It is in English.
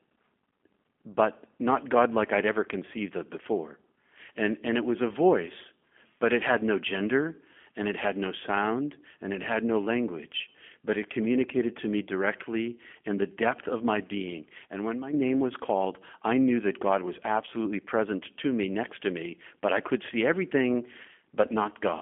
but not God like I'd ever conceived of before. And, and it was a voice, but it had no gender, and it had no sound, and it had no language, but it communicated to me directly in the depth of my being. And when my name was called, I knew that God was absolutely present to me, next to me, but I could see everything but not God.